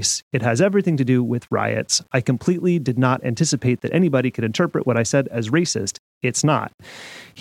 It has everything to do with riots. I completely did not anticipate that anybody could interpret what I said as racist. It's not.